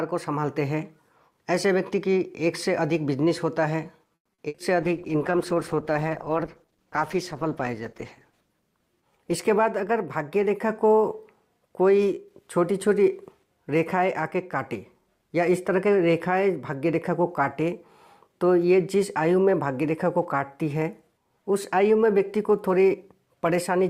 को संभालते हैं ऐसे व्यक्ति की एक से अधिक बिजनेस होता है एक से अधिक इनकम सोर्स होता है और काफ़ी सफल पाए जाते हैं इसके बाद अगर भाग्य रेखा को कोई छोटी छोटी रेखाएं आके काटे या इस तरह के रेखाएं भाग्य रेखा को काटे तो ये जिस आयु में भाग्य रेखा को काटती है उस आयु में व्यक्ति को थोड़ी परेशानी